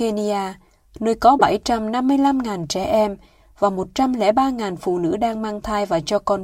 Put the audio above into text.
Kenya, nơi có 755.000 trẻ em – và 103.000 phụ nữ đang mang thai và cho con